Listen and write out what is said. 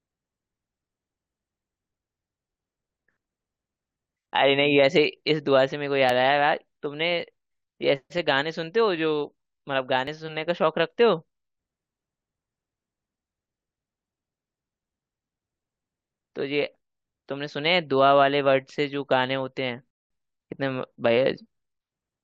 अरे नहीं ऐसे इस दुआ से मेरे को याद आया यार तुमने ये ऐसे गाने सुनते हो जो मतलब गाने सुनने का शौक रखते हो तो ये तुमने सुने हैं दुआ वाले वर्ड से जो गाने होते हैं कितने म- भैया